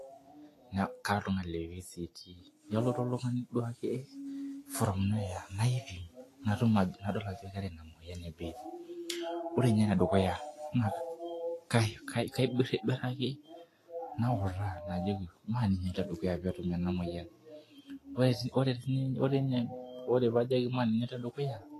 naa Kara oltungani le vct Nelotu oltungani duake, nadol ajo keeta Ina moyian ebiitia. ore ninye ene dukuya, naa kaibiribiraki nautaa, ajoki ore peetum ena moyian. ore pee ajoki ene dukuya